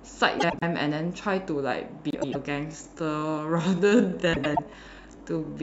side them and then try like to be a gangster rather than to be